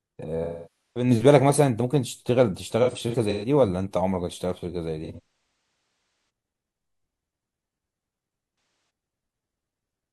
آه، بالنسبه لك مثلا انت ممكن تشتغل تشتغل في شركه زي دي ولا انت عمرك هتشتغل في شركه زي دي